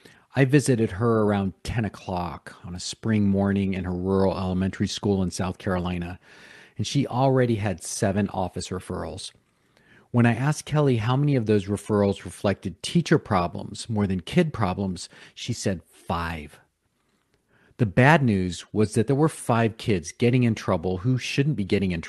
I visited her around 10 o'clock on a spring morning in her rural elementary school in South Carolina, and she already had seven office referrals. When I asked Kelli how many of those referrals reflected teacher problems more than kid problems, she said five. The bad news was that there were five kids getting in trouble who shouldn't be getting in